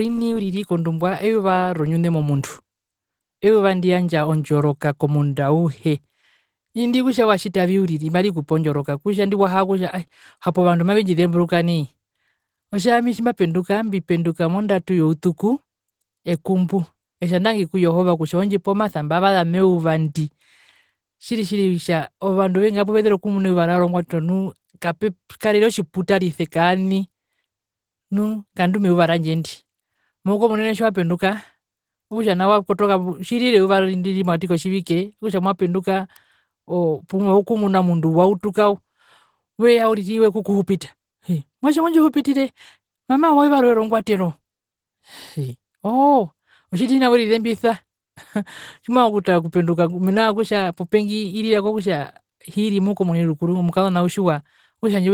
orini eyuva ronyune uriri momundu eyuva ndiyandja ondoroka komundu auhe indi kutja watjitavi uriri marikupe ondjoroka kutja ndi wahaa kutja hapo vandu mavendjizemburuka nai otjaami tjimbapenduka mbipenduka mondatu youtuku ekumbu etja ndangi ku jehova kutja wendjipe omasa mbavasa meyuva ndi tjiri tjiri etja ovandu ovengi vapo vezera okumuna euva rao rongwatero nu kapekarere otjiputarise kaani nu ngandu meuva randje ndi muhukomunene tjiwapenduka okutja nao wakotoka tjiri euva ndi mokati kotjivike okutja mwapenduka o porumwe ookumuna omundu wautuka weya uriri wekukuhupita hii mwatje mondjihupitireye mama euva roye rongwatero hii ohoo otjiti tjina werizembisa tjimovanga okupenduka mena rokutja popengi irira kokutja hiri muhukomunene rukuru omukazona utjiwa okutja handje